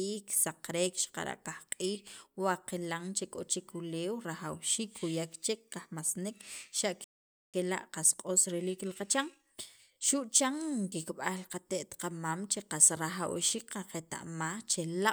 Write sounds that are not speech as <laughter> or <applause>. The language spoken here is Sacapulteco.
q'iij kisaqarek xaqara' qajq'iij wa qilan che k'o chek uleew <noise> rajawxiik juyak chek kajmasanek <noise> xa' kela' qas q'os riliik qachan xu' chan kikb'aj li qate't qamam qas rajawxiik qaqeta'maj che